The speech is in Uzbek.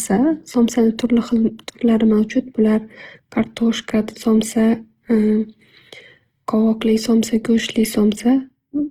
Somsani turli xil turlari mabjud bular kartoshka somsa, qovoqli somsa, go'sht somsa